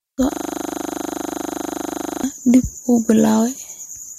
soo dib u bilaw